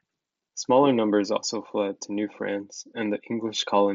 Smaller numbers also fled to New France and the English colonies